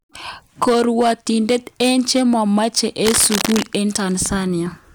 korwotitet eng che monochi eng sukul eng Tanzania.